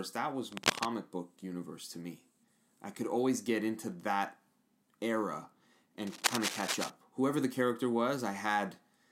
that was comic book universe to me. I could always get into that era and kind of catch up. Whoever the character was, I had,